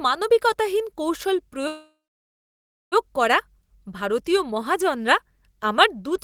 মানবিকতাহীন কৌশল প্রয়োগ করা ভারতীয় মহাজনরা আমার